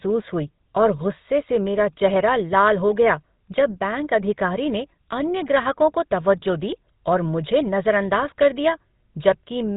महसूस हुई और गुस्से से मेरा चेहरा लाल हो गया जब बैंक अधिकारी ने अन्य ग्राहकों को तवज्जो दी और मुझे नजरअंदाज कर दिया, जबकि